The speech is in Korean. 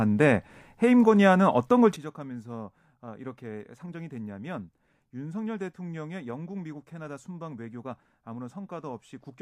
반대 해임 건의안은 어떤 걸 지적하면서 아, 이렇게 상정이 됐냐면 윤석열 대통령의 영국, 미국, 캐나다 순방 외교가 아무런 성과도 없이 국격